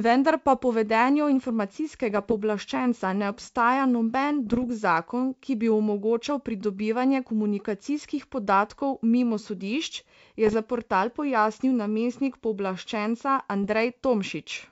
Vendar pa po vedenju Informacijskega pooblaščenca ne obstaja noben drug zakon, ki bi omogočal pridobivanje komunikacijskih podatkov mimo sodišč, je za portal pojasnil namestnik pooblaščenca Andrej Tomšič.